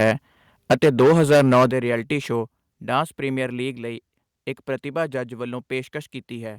ਹੈ ਅਤੇ ਦੋ ਹਜ਼ਾਰ ਨੌਂ ਦੇ reality show dance premier league ਲਈ ਇੱਕ ਪ੍ਰਤਿਭਾ ਜੱਜ ਵਲੋਂ ਪੇਸ਼ਕਸ਼ ਕੀਤੀ ਹੈ।